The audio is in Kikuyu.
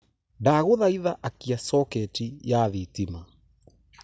ndaguthaitha akia soketi ya thitima